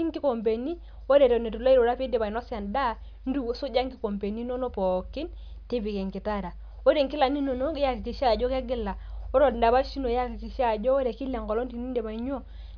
nkikombeni ore eton ilo airura pin`dip ainosa end`aa ntukuo ,suja nkikombeni inonok pookin tipika enkitara, ore nkilani inono iyakikisha ajo kegila ,ore endapash ino iyakisha ajo kila enkolong tinidip ainyio